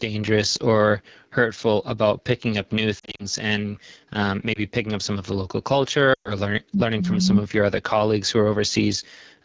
dangerous or hurtful about picking up new things and um, maybe picking up some of the local culture or learn, learning from some mm-hmm. of your other colleagues who are overseas.